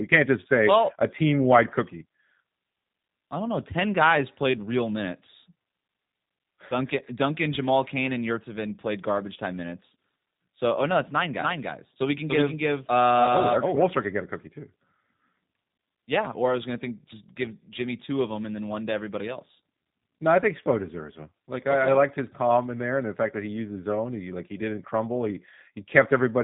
We can't just say well, a team wide cookie. I don't know. Ten guys played real minutes. Duncan, Duncan, Jamal Cain, and Yurtseven played garbage time minutes. So, oh no, that's nine guys. So we can give. Uh, oh, Erik Spoelstra could get a cookie too. Yeah, or I was going to think just give Jimmy two of them and then one to everybody else. No, I think Spo deserves one. Like okay. I, I, liked his calm in there, and the fact that he used his zone. He like he didn't crumble. He he kept everybody